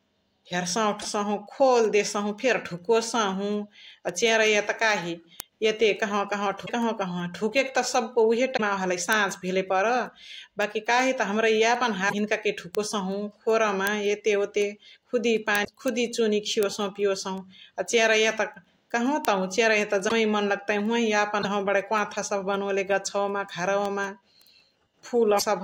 हेर्सहु ठोर्सहु, खोल्देसहु फेरी धुकोसहु । चेरै त कही एते कहवा कहवा कहाँव ढुका के त सब्को उहे समय हलाई सझ भेले पर बकी काहित हमरा यापन हाथ हिनिका क ढुकोसहु खोरमा एते वोते खुदी पानी खुदी चुनि खियोसहु पियोसहु । आ चेरैया त कहाँवा तौ चेरैया जहवही मान लग्तै वोहोवही यापना जहाँव बडै कोवाथा सभ बनोले गछौ मा घरौवा मा फुलामा सभ